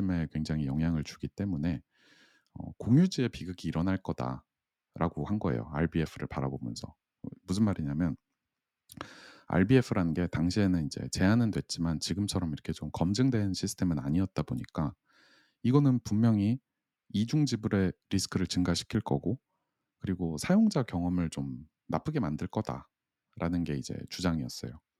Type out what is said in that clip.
굉장히 영향을 주기 때문에 어, 공유지의 비극이 일어날 거다라고 한 거예요. RBF를 바라보면서 어, 무슨 말이냐면 RBF라는 게 당시에는 이제 제한은 됐지만 지금처럼 이렇게 좀 검증된 시스템은 아니었다 보니까 이거는 분명히 이중 지불의 리스크를 증가시킬 거고 그리고 사용자 경험을 좀 나쁘게 만들 거다라는 게 이제 주장이었어요.